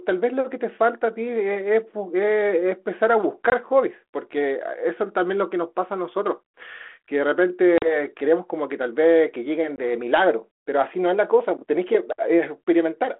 tal vez lo que te falta a ti es, es bu- es- es empezar a buscar hobbies, porque eso también es lo que nos pasa a nosotros que de repente queremos como que tal vez que lleguen de milagro, pero así no es la cosa. Tenéis que eh, experimentar,